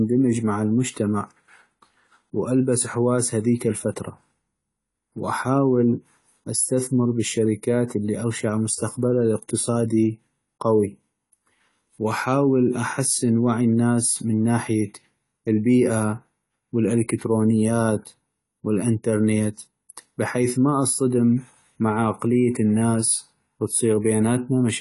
اندمج مع المجتمع والبس حواس هذيك الفترة ، واحاول استثمر بالشركات اللي اغشع مستقبله الاقتصادي قوي ، واحاول احسن وعي الناس من ناحية البيئة والالكترونيات والانترنت بحيث ما اصطدم مع عقلية الناس وتصيغ بيناتنا